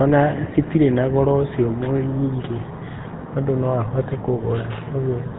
ona citirĩ na goro ũcio mũingĩ, mũndũ no ahote kũgũra. ũguo